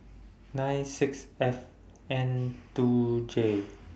nine six F N two J